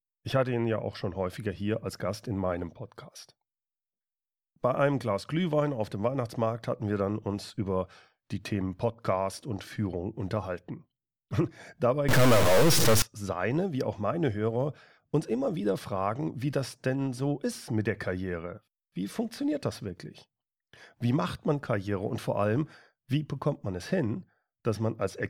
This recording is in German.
Ich hatte ihn ja auch schon häufiger hier als Gast in meinem Podcast. Bei einem Glas Glühwein auf dem Weihnachtsmarkt hatten wir dann uns über die Themen Podcast und Führung unterhalten. Dabei kam heraus, dass seine wie auch meine Hörer uns immer wieder fragen, wie das denn so ist mit der Karriere. Wie funktioniert das wirklich? Wie macht man Karriere und vor allem, wie bekommt man es hin, dass man als